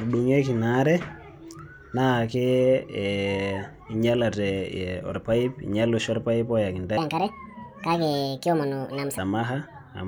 natudung'ieki inaare, naa inyalate irpaip, inyale oshi orpaip oyaki ntae enkare, kake kiomonu ina msamaha